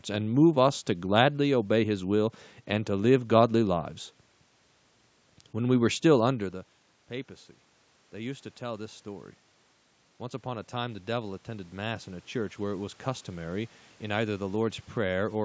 and move us to gladly obey His will and to live godly lives. When we were still under the papacy, they used to tell this story. Once upon a time, the devil attended Mass in a church where it was customary, in either the Lord's Prayer or